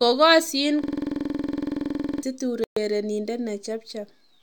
Kokasyin city urerindet ne chepchep